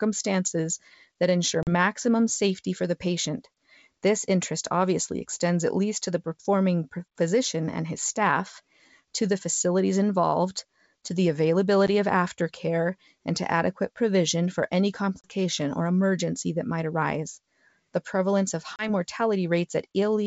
circumstances that ensure maximum safety for the patient. This interest obviously extends at least to the performing physician and his staff, to the facilities involved, to the availability of aftercare, and to adequate provision for any complication or emergency that might arise the prevalence of high mortality rates at illegal